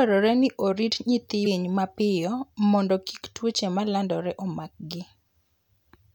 dwarore ni orit nyithi winy mapiyo mondo kik tuoche malandore omakgi.